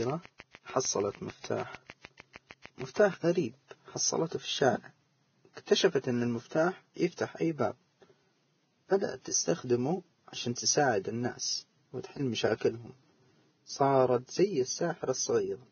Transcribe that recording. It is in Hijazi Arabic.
حصلت مفتاح- مفتاح غريب حصلته في الشارع، اكتشفت إن المفتاح يفتح أي باب، بدأت تستخدمه عشان تساعد الناس وتحل مشاكلهم، صارت زي الساحرة الصغير ة